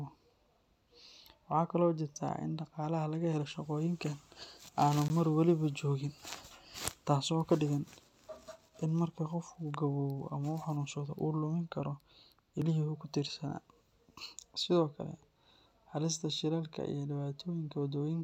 Waxa kale oo jirta in dhaqaalaha laga helo shaqooyinkan aanu mar walba joogin, taasoo ka dhigan in marka qofku gaboobo ama uu xanuunsado uu lumin karo ilihii uu ku tiirsanaa. Sidoo kale, halista shilalka iyo dhibaatooyinka waddooyinka